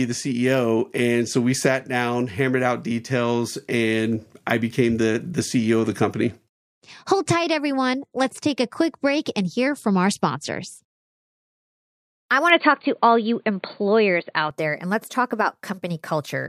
the CEO. And so we sat down, hammered out details, and I became the, the CEO of the company. Hold tight, everyone. Let's take a quick break and hear from our sponsors. I want to talk to all you employers out there, and let's talk about company culture.